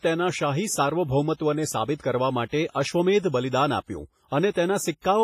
તેના શાહી સાર્વભૌમત્વને સાબિત કરવા માટે અશ્વમેધ બલિદાન આપ્યું અને તેના સિક્કાઓ